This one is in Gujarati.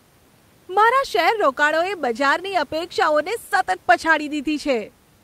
મારા શેર રોકાણોએ બજારની અપેક્ષાઓને સતત પછાડી દીધી છે.